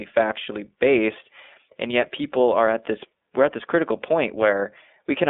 factually based, and yet people are at this we're at this critical point where we cannot